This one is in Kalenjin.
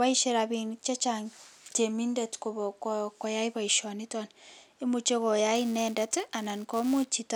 moboishen rabishek chechang temindet koyai boishoniton, imuche koyai inendet anan komuch chito